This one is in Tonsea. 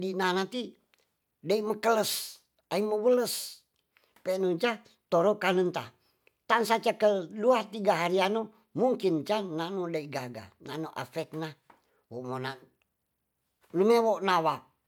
udaninanati demakeles aimaweles penunca torokanenta tangsacekel luatiga hari anu mungkinca nanui gagananu afetna umonang lumewo nawa